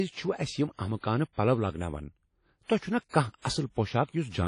چھو اسہِ یم احمقانہ پلو لاگناوان؟ تۄہہ چھُنا کانہہ اصل پوشاك یُس جان